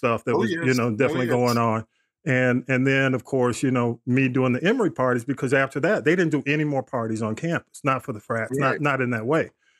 stuff that oh, was, yes. you know, oh, definitely oh, yes. going on. And and then of course, you know, me doing the Emory parties because after that they didn't do any more parties on campus, not for the frats, right. not not in that way.